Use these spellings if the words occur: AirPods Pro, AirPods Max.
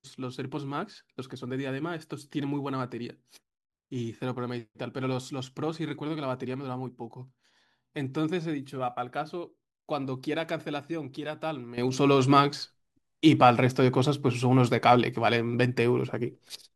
los AirPods Max, los que son de diadema, estos tienen muy buena batería y cero problema y tal. Pero los, los Pro sí recuerdo que la batería me duraba muy poco. Entonces he dicho, va, para el caso, cuando quiera cancelación, quiera tal, me uso los Max y para el resto de cosas, pues uso unos de cable que valen 20 euros aquí.